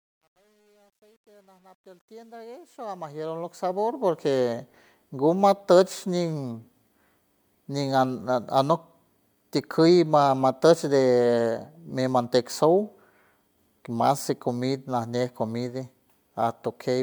aney aceite anak natiel tienda es solo mas cielo alok sabor porque gumatok ñin ñin anok tikeyj ma matosh de me mantecsous masa comid najñe comide atokey